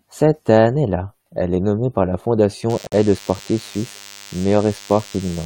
Cette année-là, elle est nommée par la fondation Aide sportive suisse, meilleur espoir féminin.